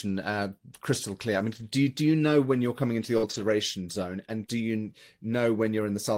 uh, crystal clear? I mean, do do you know when you're coming into the alteration zone, and do you know when you're in the